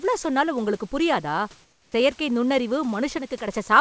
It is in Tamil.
எவ்ளோ சொன்னாலும் உங்களுக்கு புரியாதா! செயற்கை நுண்ணறிவு மனுஷனுக்குக் கிடைச்ச